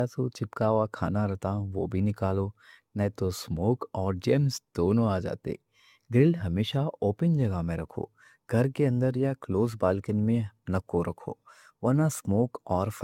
تو چپکاوا کھانا رہتا، وہ بھی نکالو، نہ تو سموک اور جرمز دونوں آ جاتے۔ گرل ہمیشہ اوپن جگہ میں رکھو، گھر کے اندر یا کلوز بالکنی میں نکو رکھو، ورنہ سموک اور